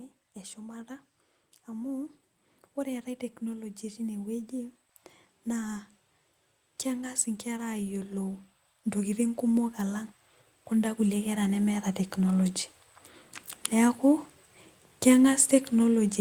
eshumata amu ore eeta tekinoloji tineweji naa keng'as inkera ayiolou intokitin kumok aalang' kuda kulie kera nemeeta tekinoloji , neeku keng'as tekinoloji